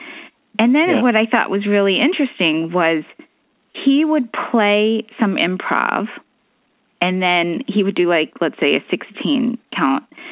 And then yeah. what I thought was really interesting was he would play some improv and then he would do like let's say a 16 count